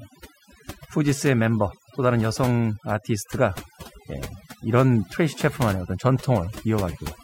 후지스의 멤버 또 다른 여성 아티스트가 예, 이런 트레이시 체프만의 어떤 전통을 이어가기도